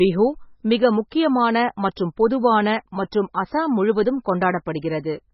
பிஹு மிக முக்கியமான மற்றும் பொதுவான மற்றும் அசாம் முழுவதும் கொண்டாடப்படுகிறது.